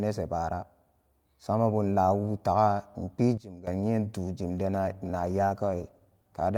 nase baara samanu inlawu taga in kpijimga innye dujimde naa nya kawai kadan